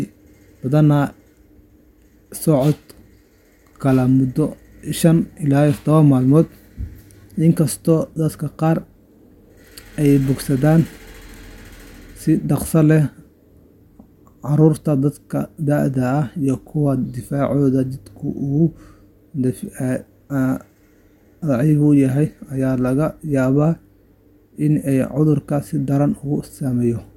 ilaa todoba maalmood, in kastoo dadka qaar ay ka bogsadaan si dhaqso leh. Carruurta, dadka da’da ah, iyo kuwa difaacooda jidhka uu daciif yahay ayaa laga yaabaa in ay cudurku si daran ugu saameeyo.